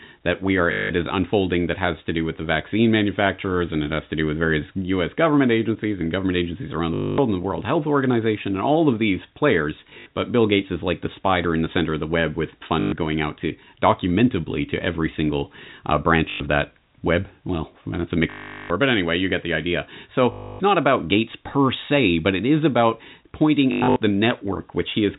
that we are that is unfolding that has to do with the vaccine manufacturers and it has to do with various US government agencies and government agencies around the world and the World Health Organization and all of these players but Bill Gates is like the spider in the center of the web with funds going out to documentably to every single uh, branch of that web. Well, that's a mixed but anyway, you get the idea. So not about Gates per se, but it is about pointing out the network, which he is